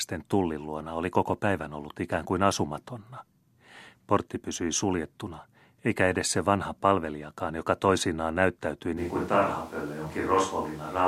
tullin luona oli koko päivän ollut ikään kuin asumatonna. Portti pysyi suljettuna, eikä edes se vanha palvelijakaan, joka toisinaan näyttäytyi niin kuin tarhapöllö jonkin rosvolinnan